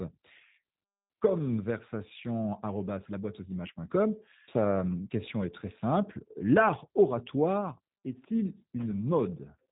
conversation Sa euh, question est très simple. L'art oratoire est-il une mode